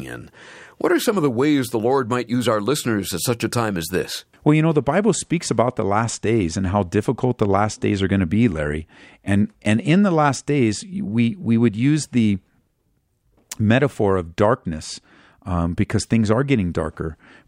in. What are some of the ways the Lord might use our listeners at such a time as this? Well, you know, the Bible speaks about the last days and how difficult the last days are going to be, Larry. And and in the last days, we we would use the metaphor of darkness um, because things are getting darker.